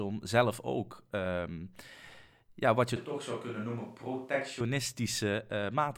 zelf ook... Ehm, ja, wat je toch zou kunnen noemen protectionistische eh,